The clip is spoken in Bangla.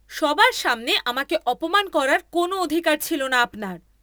সবার সামনে আমাকে অপমান করার কোনো অধিকার ছিল না আপনার।